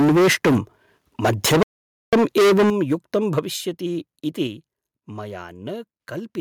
अन्वेष्टुं मध्यवर्तिशुल्कं एवं युक्तं भविष्यति इति मया न कल्पितम्।